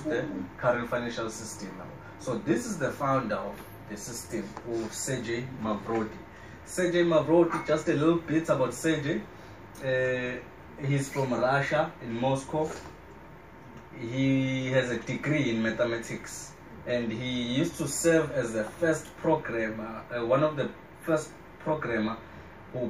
the hmm. current financial system So this is the founder of the system, Sergey Sergei Mavrodi. Sergei Mavrodi, just a little bit about Sergey. Uh, he's from Russia, in Moscow. He has a degree in mathematics and he used to serve as the first programmer, uh, one of the first programmer who